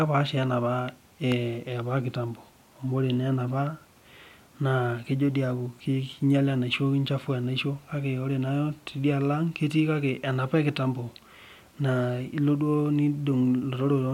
kepaasha wenapa ekitambo amu ore naa enapa kinyala enaisho kichafu enaisho kake ore naa tidialo ang ,ketii kake enapa ekitambo naa kelo nindong lotorok